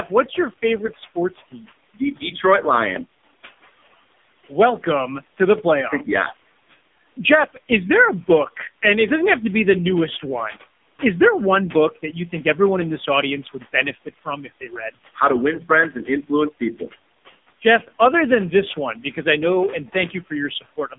what's your favorite sports team? The Detroit Lions. Welcome to the playoffs. yes. Jeff, is there a book, and it doesn't have to be the newest one? Is there one book that you think everyone in this audience would benefit from if they read? How to Win Friends and Influence People. Jeff, other than this one, because I know and thank you for your support of